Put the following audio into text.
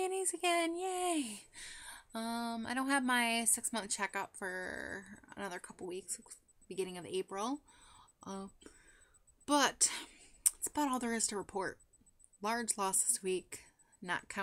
mayonnaise again. Yay! Um, I don't have my six month checkup for another couple weeks, beginning of April. Uh, but it's about all there is to report. Large loss this week, not